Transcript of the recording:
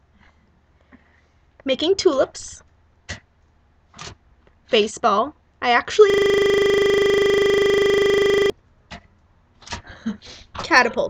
Making tulips. Baseball. I actually Catapulting.